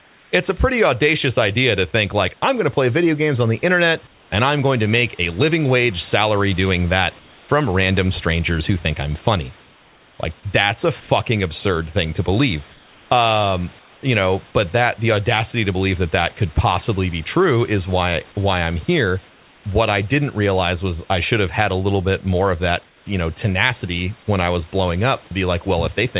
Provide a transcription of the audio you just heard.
it's a pretty audacious idea to think like, I'm going to play video games on the internet and I'm going to make a living wage salary doing that from random strangers who think I'm funny. Like that's a fucking absurd thing to believe. Um, you know, but that the audacity to believe that that could possibly be true is why why I'm here. What I didn't realize was I should have had a little bit more of that, you know, tenacity when I was blowing up to be like, well, if they think